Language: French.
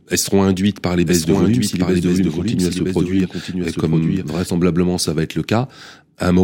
elles seront induites par les baisses de volume. Si les baisses de volume continuent à se produire, euh, comme vraisemblablement ça va être le cas, à un